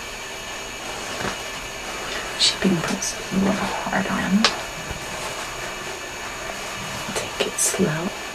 shipping process a little hard on them. I'll take it slow.